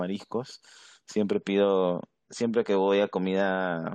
mariscos. Siempre pido, siempre que voy a comida